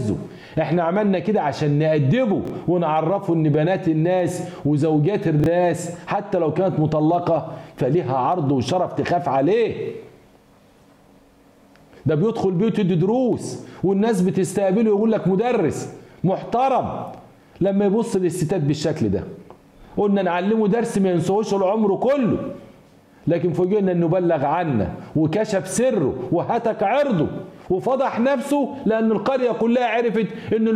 احنا عملنا كده عشان نأدبه ونعرفه ان بنات الناس وزوجات الناس حتى لو كانت مطلقة فليها عرض وشرف تخاف عليه ده بيدخل بيوت يدي دروس والناس بتستقبله يقول لك مدرس محترم لما يبص للستات بالشكل ده قلنا نعلمه درس ما ينسوش العمر كله لكن فوجئنا انه بلغ عنا وكشف سره وهتك عرضه وفضح نفسه لأن القرية كلها عرفت إن